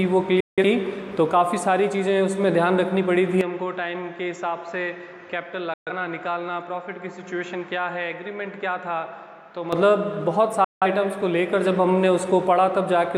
थी वो क्लियर की तो काफ़ी सारी चीज़ें उसमें ध्यान रखनी पड़ी थी हमको टाइम के हिसाब से कैपिटल लगाना निकालना प्रॉफिट की सिचुएशन क्या है एग्रीमेंट क्या था तो मतलब बहुत सारे आइटम्स को लेकर जब हमने उसको पढ़ा तब जाके